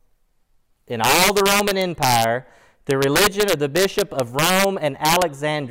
in all the Roman Empire, the religion of the Bishop of Rome and Alexandria,